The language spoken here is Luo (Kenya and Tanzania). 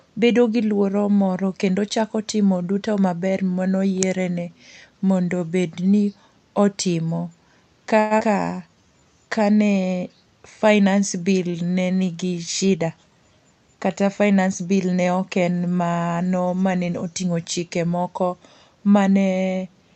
bedo gi luoro moro kendo chako timo duto maber manoyiere ne mondo bed ni otimo kaka ka ne Finance Bill ne nigi shida. Kata Finance Bill ne oken ma no mane oting'o chike moko mane